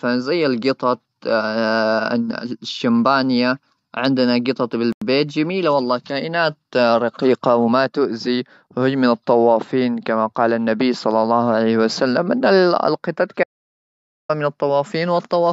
زي القطط الشمبانيا عندنا قطط بالبيت جميله والله كائنات رقيقه وما تؤذي وهي من الطوافين كما قال النبي صلى الله عليه وسلم من القطط من الطوافين والطوافات